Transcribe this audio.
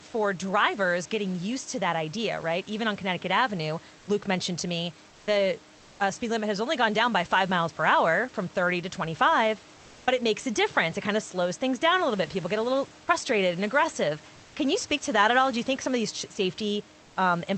for drivers, getting used to that idea, right? Even on Connecticut Avenue, Luke mentioned to me the uh, speed limit has only gone down by five miles per hour from 30 to 25 but it makes a difference. It kind of slows things down a little bit. People get a little frustrated and aggressive. Can you speak to that at all? Do you think some of these ch- safety um,